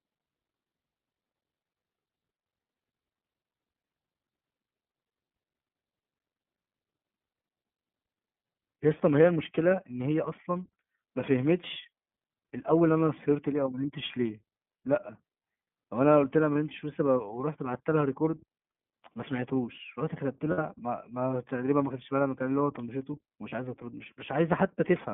يا اسطى ما هي المشكله ان هي اصلا ما فهمتش الاول انا سهرت ليه او ما نمتش ليه لا هو انا قلت لها ما نمتش لسه ب... ورحت بعت لها ريكورد ما سمعتوش رحت كتبت لها ما, ما تقريبا ما خدتش بالها من الكلام اللي هو طنشته ومش عايزه ترد مش... مش عايزه حتى تفهم